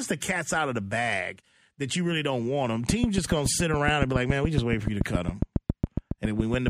the cat's out of the bag that you really don't want them. Teams just gonna sit around and be like, man, we just wait for you to cut them. And if we win the